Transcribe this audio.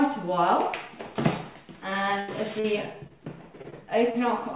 a while and as we open up